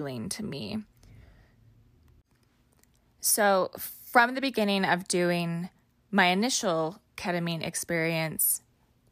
to me so from the beginning of doing my initial ketamine experience